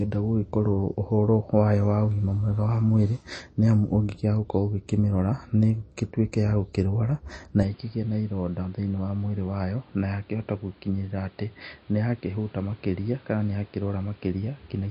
ĩkĩenda gũgĩkorwo ũhoro wayo wa ũgima mwega wa mwĩri nĩamu ũngĩkĩaga gũkorwo ũgĩkĩmĩrora no ĩgĩtuĩke nĩ ya gũkĩrwara na ĩkĩgĩe na ironda thĩinĩ wa mwĩrĩ wayo na yakĩhota gũkinyĩra atĩ nĩyakĩhũta makĩria kana nĩyakĩrwara makĩria kinyagia